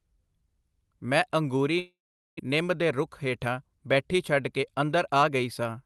ਮੈਂ ਅੰਗੂਰੀ ਨਿੰਮ ਦੇ ਰੁੱਖ ਹੇਠਾਂ ਬੈਠੀ ਛੱਡ ਕੇ ਅੰਦਰ ਆ ਗਈ ਸਾਂ.